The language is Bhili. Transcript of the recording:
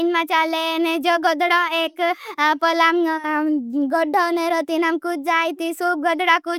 मा चाले। जो गुधरो एक पलाम गधो ने रो ती नाम कुछ जाए। ती सूप गुधरा कुछ